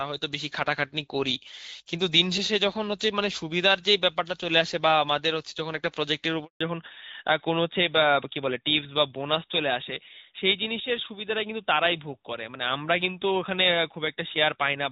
হয়তো বেশি খাটাখাটনি করি কিন্তু দিন শেষে যখন হচ্ছে মানে সুবিধার যে ব্যাপারটা চলে আসে বা আমাদের হচ্ছে যখন একটা প্রজেক্টের উপরে যখন আহ, কোনো হচ্ছে বা কি বলে টিপস বা বোনাস চলে আসে সেই জিনিসের সুবিধাটা কিন্তু তারাই ভোগ করে মানে আমরা কিন্তু ওখানে আহ, খুব একটা শেয়ার পাই না